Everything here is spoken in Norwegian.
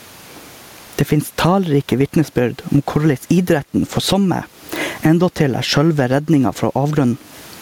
Det finst talrike vitnesbyrd om korleis idretten for somme endåtil er sjølve redninga frå avgrunnen.